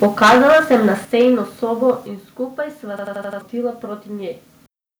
Pokazala sem na sejno sobo in skupaj sva napotila proti njej.